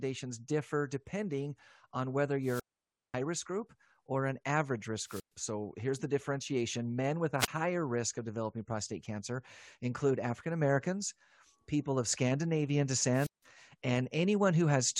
recommendations differ depending on whether risk group or an average risk So here's the differentiation men with a higher risk of developing prostate cancer include African Americans, people of Scandinavian descent and anyone who has